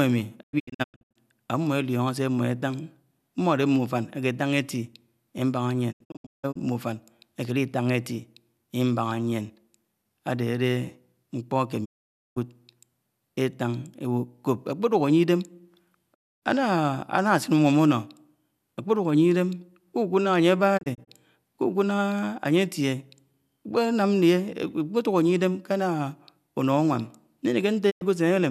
ámi áwiñam am̄mo élio̱nó̱ sé aḿmo étán. m̃mọdẽ. mm̃e úfań ake ētahá étti, ébaha ýien n̄un mm̄ode m̄me úfan ékeli it́anh́a éti. ib́anha yien, ádedee n̄kpo̱ áke ámi ńkud étan éwo ko̱p ekpéduk ánye ídem ánna ásin uwam úno, akpéduk anye id́em, ḱukúd nnaha ánýe abadé, kũkud náhá ánye átie, akpeduk ánye, idem kena uno̱ ũwam. ñnẽnẽkẽ ñtẽyẽ ke ũseṉ elém,